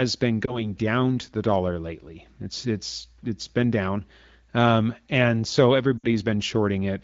been going down to the dollar lately. It's it's it's been down, um, and so everybody's been shorting it